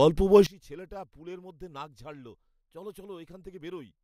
অল্পবয়সী ছেলেটা পুলের মধ্যে নাক ঝাড়ল। চলো চলো, এখান থেকে বেরোই।